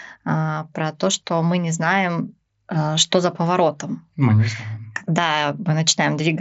а, про то, что мы не знаем, а, что за поворотом. Мы не знаем когда мы начинаем